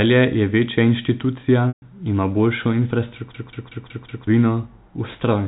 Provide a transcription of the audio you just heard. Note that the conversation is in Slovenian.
Celje je večja inštitucija, ima boljšo infrastrukturo, zgodovino, ustroj.